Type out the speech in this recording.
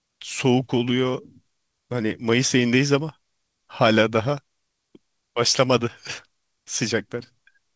soğuk oluyor. Hani Mayıs ayındayız ama hala daha başlamadı sıcaklar.